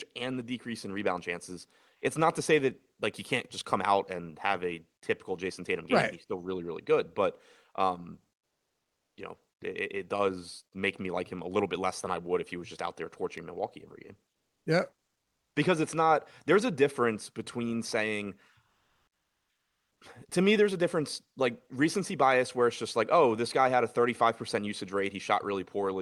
and the decrease in rebound chances. It's not to say that like you can't just come out and have a typical Jayson Tatum game. Right. He's still really, really good, but um, you know, it, it, does make me like him a little bit less than I would if he was just out there torching Milwaukee every game. Yeah. Because it's not, there's a difference between saying, to me, there's a difference like recency bias where it's just like, oh, this guy had a 35% usage rate. He shot really poorly.